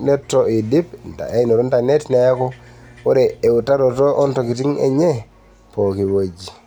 leito eidip aanoto intanet, neeku ore eutaroto oontokitin enye pookiweji.